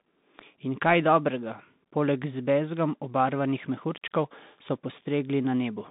In kaj dobrega, poleg z bezgom obarvanih mehurčkov, so postregli na nebu?